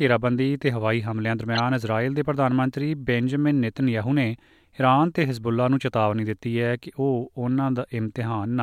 ਘੇਰਾਬੰਦੀ ਤੇ ਹਵਾਈ ਹਮਲਿਆਂ ਦਰਮਿਆਨ ਇਜ਼ਰਾਈਲ ਦੇ ਪ੍ਰਧਾਨ ਮੰਤਰੀ ਬੈਂਜਾਮਿਨ ਨੇਤਨਯਾਹੂ ਨੇ ਇਰਾਨ ਤੇ ਹਿਜ਼ਬੁੱਲਾ ਨੂੰ ਚੇਤਾਵਨੀ ਦਿੱਤੀ ਹੈ ਕਿ ਉਹ ਉਹਨਾਂ ਦਾ ਇਮਤਿਹਾਨ